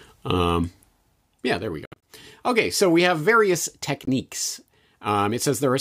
Um, yeah, there we go. Okay, so we have various techniques. Um, it says there are